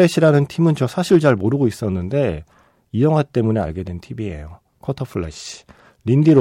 플랫이라는 팀은 저 사실 잘 모르고 있었는데 이 영화 때문에 알게 된 팀이에요. 쿼터 플래시.